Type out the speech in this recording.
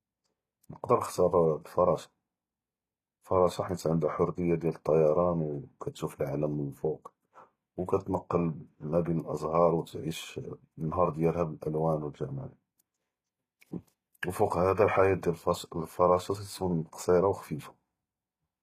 נקדר נכ’תאר אלפרשה, אלפרשה חית ענדה חריה דיאל אלטיראן, או כתשוף אלעאלם מן פו, ו כתנקל מא בין אלעזאר ו תעיש נהאר דיאלהא באלאלואן ו אלג’מאל, ו פו האדא אלחיאה דיאל פאש אלפרשה תתון קצירה ו ח’פיפה,